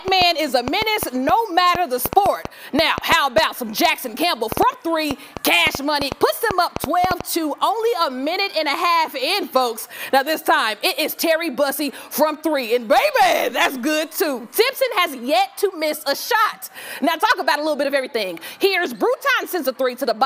man is a menace no matter the sport. Now, how about some Jackson Campbell from three? Cash money puts them up 12 to only a minute and a half in, folks. Now, this time it is Terry Bussey from three. And baby, that's good too. Timpson has yet to miss a shot. Now, talk about a little bit of everything. Here's Bruton sends a three to the